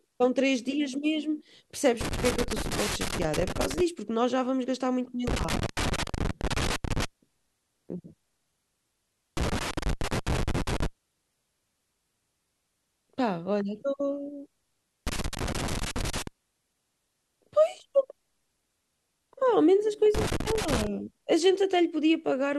são três dias mesmo. Percebes porque é que eu estou super chateada? É por causa disso, porque nós já vamos gastar muito dinheiro lá. Pá, olha, tô... Ah, ao menos as coisas dela. A gente até lhe podia pagar